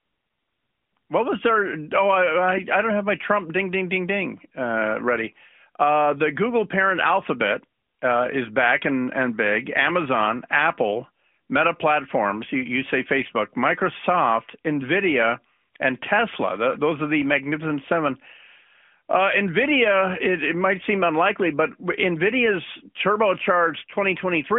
What was their? Oh, I I, I don't have my Trump ding ding ding ding uh, ready. Uh, the Google parent Alphabet uh, is back and and big. Amazon, Apple, Meta Platforms. You you say Facebook, Microsoft, Nvidia and Tesla. The, those are the magnificent seven. Uh, NVIDIA, it, it, might seem unlikely, but NVIDIA's turbocharged 2023